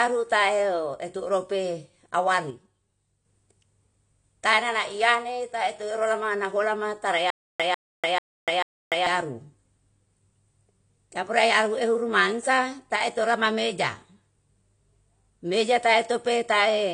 ayarutaeo eturope awali tana naiyane taete rolomana holamata rayame ahyaru. Campuere ahuehu rumansa taetu rumameja, meja taetu petae